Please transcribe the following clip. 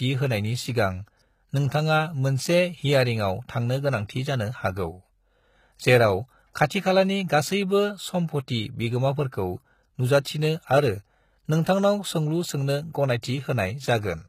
होनायनि सिगां नोंथाङा मोनसे हियारिंआव थांनो गोनांथि जानो हागौ, जेराव खाथिखालानि गासैबो सम्फथि बिगोमाफोरखौ नुजाथिनो आरो नोंथांनाव सोंलु सोंनो गनायथि होनाय जागोन।